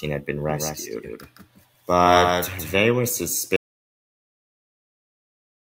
had been rescued. But they were suspicious